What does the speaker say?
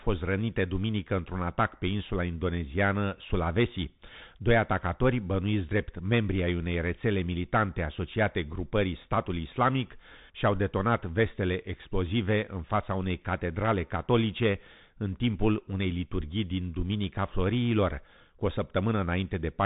fost rănite duminică într-un atac pe insula indoneziană Sulawesi. Doi atacatori, bănuiți drept membri ai unei rețele militante asociate grupării statului islamic, și-au detonat vestele explozive în fața unei catedrale catolice în timpul unei liturghii din Duminica Floriilor, cu o săptămână înainte de